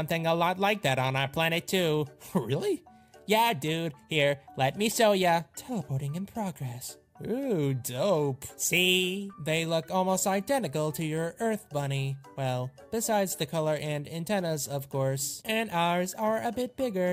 something a lot like that on our planet too. really? Yeah, dude. Here, let me show ya. Teleporting in progress. Ooh, dope. See? They look almost identical to your Earth bunny. Well, besides the color and antennas, of course. And ours are a bit bigger